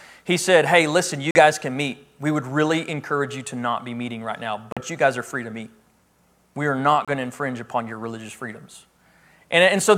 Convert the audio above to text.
he said, Hey, listen, you guys can meet. We would really encourage you to not be meeting right now, but you guys are free to meet. We are not going to infringe upon your religious freedoms. And, and so,